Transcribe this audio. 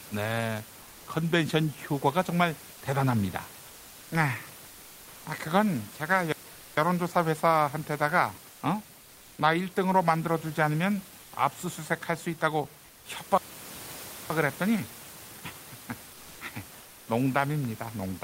네. 컨벤션 효과가 정말 대단합니다. 네. 아, 그건 제가 여론조사 회사한테다가, 어? 나 1등으로 만들어주지 않으면 압수수색 할 수 있다고 협박을 했더니 농담입니다. 농담.